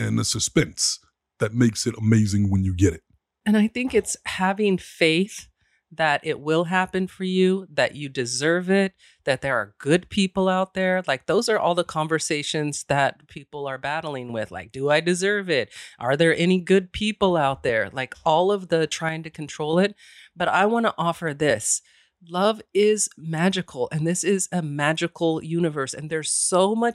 and the suspense that makes it amazing when you get it. And I think it's having faith that it will happen for you, that you deserve it, that there are good people out there. Like, those are all the conversations that people are battling with. Like, do I deserve it? Are there any good people out there? Like, all of the trying to control it. But I want to offer this love is magical and this is a magical universe and there's so much